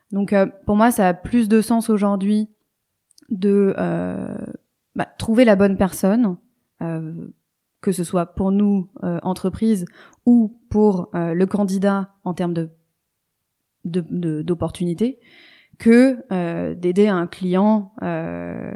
Donc pour moi, ça a plus de sens aujourd'hui de bah, trouver la bonne personne que ce soit pour nous, entreprise, ou pour le candidat en termes de d'opportunités que euh, d'aider un client euh,